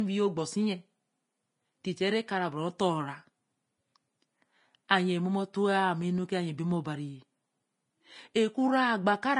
wei ōkpo se yen ti te re ka ra ba ra ka ra bara otorra-a yen mo mo towaa mi enu kōo yen be ma obari ye, eku ra kpakara